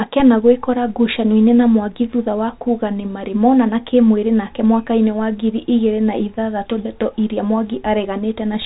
Makena gwĩkora ngucanio-inĩ na Mwangi thutha wa kuga nĩ marĩ monana kĩ mwĩrĩ nake mwaka-inĩ wa ngiri igĩrĩ na ithathatũ ndeto iria Mwangi areganĩte nacio